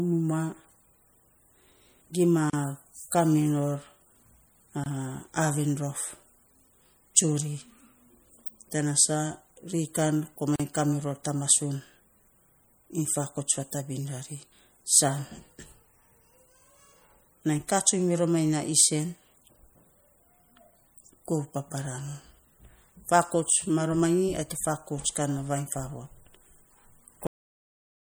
mumua gima kamiror aaven rof tsuri, tana saa, ri kan komainy kamiror ta masuun, iny fakouts fatabin rari san nainy kaa tsun miromanyi, na isen, gov kan paparaa non. Fakouts kan maromanyi ai te fakouts kain vainy faavot